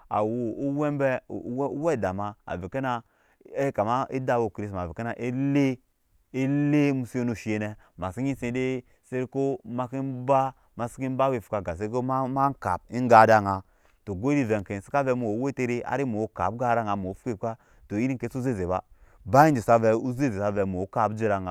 Awu owɛbe ohaweda ma ave kena e kama eda wu o chrisma ave kena ele ele muso ya no she ne ma se nyise de sede ko make ba ma seke ba awa fwa ga se de ko ma ma kap egan da aŋa to go yiri ve kene sa ka vɛ mu we owetɛre ari mu kap gan de aŋai mu fve fcei ta yiei ke sa vɛ mu kap je de aŋa